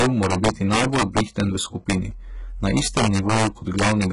bil morebiti najbolj brihten v skupini, na istem nivoju kot glavni